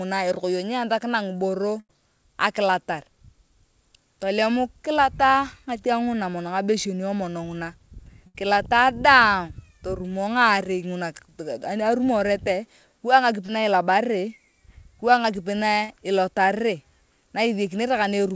eroko iyong nyiyanthekina ngiboro akilotar tolem kilota ngatiang ngabeshenoo mono nguna kilotaa daang torumo ani arumorete kiwaak ngakipi na ilabarare kiwak ngukipi na ilotarere na ithakinere ka na